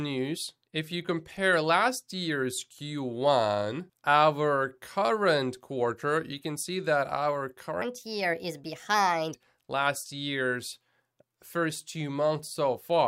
news if you compare last year's Q1, our current quarter, you can see that our current year is behind last year's first two months so far.